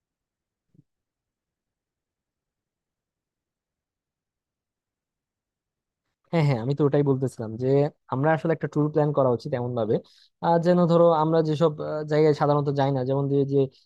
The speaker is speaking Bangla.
হ্যাঁ হ্যাঁ আমি তো ওটাই বলতেছিলাম যে আমরা আসলে একটা ট্যুর প্ল্যান করা উচিত এমন ভাবে আহ, যেন ধরো আমরা যেসব আহ, জায়গায় সাধারণত যাই না যেমন যে যে